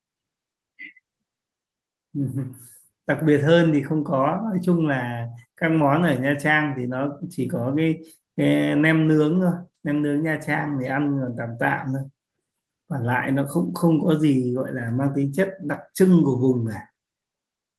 đặc biệt hơn thì không có nói chung là các món ở Nha Trang thì nó chỉ có cái, cái nem nướng thôi nem nướng Nha Trang thì ăn còn tạm tạm thôi còn lại nó không không có gì gọi là mang tính chất đặc trưng của vùng cả